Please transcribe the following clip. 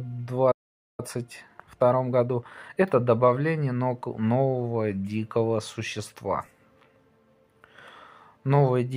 2022 году, это добавление нового дикого существа. Новое